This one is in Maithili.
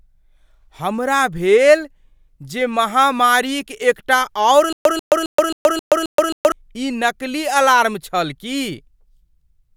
हमरा भेल जे महामारीक एकटा आओर ई नकली अलार्म छल की?